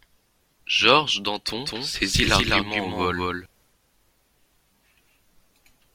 Georges Danton saisit l'argument au vol.